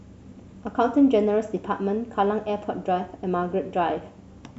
Accountant General's Department Kallang Airport Drive and Margaret Drive